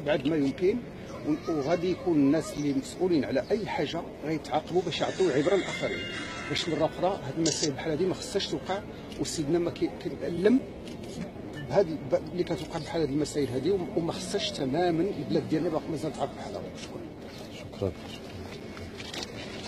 لابعد ما يمكن وغادي يكون الناس اللي مسؤولين على اي حاجه غيتعاقبوا باش يعطيو العبره للاخرين باش مره اخرى هاد المسائل بحال هادي ما خصهاش توقع وسيدنا ما كيتالم هادي اللي كتوقع بحال هاد المسائل هادي وما خصهاش تماما البلاد ديالنا باقي مازال تعرف بحالها شكرا شكرا